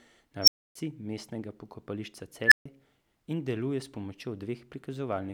na vežici Mestnega pokopališča Celje in deluje s pomočjo dveh prikazovalnikov.